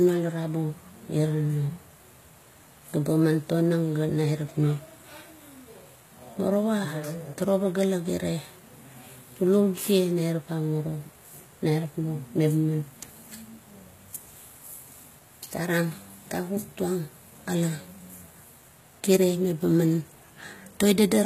mevaranoun mantong ga nevarakmeng. Morowa turuo la togire tunum tie nairap ma mire lon neap, narang tavuk tuang lakire laman toi